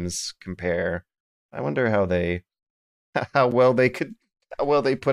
compare. I wonder how they how well they could will they put